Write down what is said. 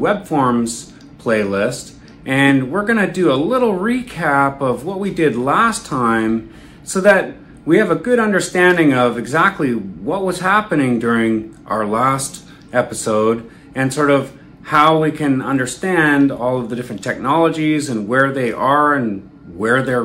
Web Forms playlist, and we're going to do a little recap of what we did last time so that we have a good understanding of exactly what was happening during our last episode and sort of how we can understand all of the different technologies and where they are and where they're